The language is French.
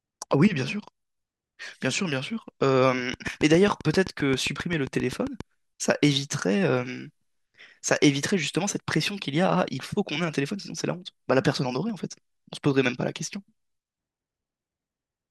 Ah oui, bien sûr. Bien sûr, bien sûr. Euh, mais d'ailleurs, peut-être que supprimer le téléphone, ça éviterait, euh, ça éviterait justement cette pression qu'il y a. Ah, il faut qu'on ait un téléphone, sinon c'est la honte. Bah, la personne en aurait, en fait. On se poserait même pas la question.